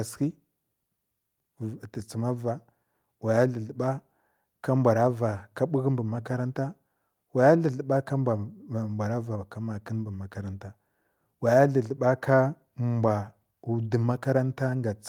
səkə tə tsəma va wa dləb dləba ka mbw ra va ka bukə mbi makrafa wa dləb dləba ka mbw ra va ka makən mbə makrata wa dləb həba mbw dwi makarat nga